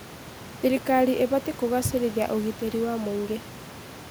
Thirikari ĩbatiĩ kũgacĩrithia ũgitĩri wa mũingĩ.